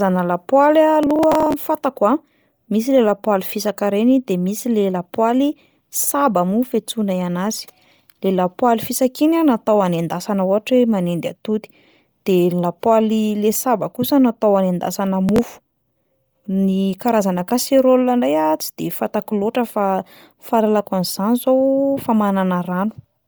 lapoaly aloha ny fantako a: misy le lapoaly fisaka reny de misy le lapoaly saba moa ny fiantsoanay anazy, le lapoaly fisaka iny a natao hanendasana ohatra hoe manendy atody, de ny lapoaly le saba kosa natao hanendasana mofo; ny karazana kaseraola indray a tsy de fantako loatra fa ny fahalalako an'zany zao famanana rano,